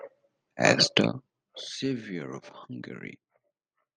as the "Saviour of Hungary".